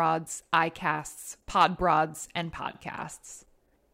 eyebrows, iCasts, pod broads, and podcasts.